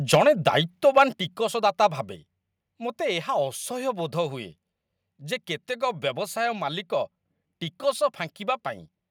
ଜଣେ ଦାୟିତ୍ୱବାନ ଟିକସଦାତା ଭାବେ, ମୋତେ ଏହା ଅସହ୍ୟ ବୋଧ ହୁଏ ଯେ କେତେକ ବ୍ୟବସାୟ ମାଲିକ ଟିକସ ଫାଙ୍କିବା ପାଇଁ